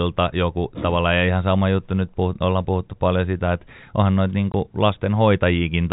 ilta, joku tavallaan. Ja ihan sama juttu, nyt puhut, ollaan puhuttu paljon sitä, että onhan noita niinku lastenhoitajiikin